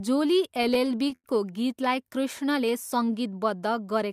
जोली एलएलबीको गीतलाई कृष्णले सङ्गीतबद्ध गरेका